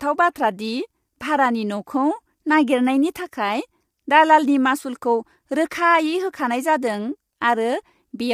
बाथ्रा दि भारानि न'खौ नागिरनायनि थाखाय दालालनि मासुलखौ रोखायै होखानाय जादों आरो बेयाव